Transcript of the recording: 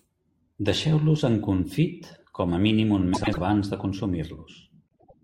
Deixeu-los en confit com a mínim un mes abans de consumir-los.